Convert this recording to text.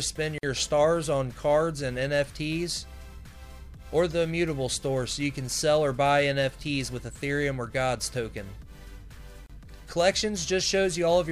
spend your stars on cards and NFTs, or the Immutable Store so you can sell or buy NFTs with Ethereum or God's token. Collections just shows you all of